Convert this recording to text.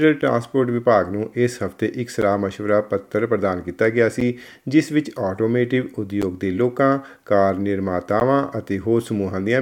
transport ਵਿਭਾਗ ਨੂੰ ਇਸ ਹਫਤੇ ਇੱਕ ਸਲਾਹ مشورہ ਪੱਤਰ ਪ੍ਰਦਾਨ ਕੀਤਾ ਗਿਆ ਸੀ ਜਿਸ ਵਿੱਚ ਆਟੋਮੋਟਿਵ ਉਦਯੋਗ ਦੇ ਲੋਕਾਂ, ਕਾਰ ਨਿਰਮਾਤਾਵਾਂ ਅਤੇ ਹੋਰ ਸਮੂਹਾਂ ਦੀਆਂ